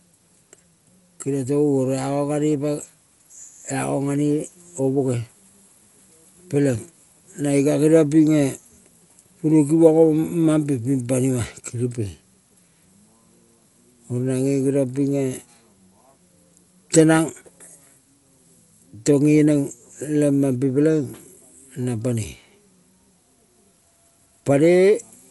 keriong tongo oro angang ngane pang angang ngane-o boge, peleng nae ka kiniong pinge omampe ping panima kirimpa. Oro nange keniong ping tenang tong ngeneng le mampe peleng nang panoi, panoi